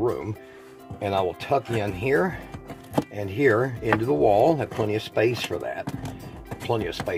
room and I will tuck in here and here into the wall. Have plenty of space for that. plenty of space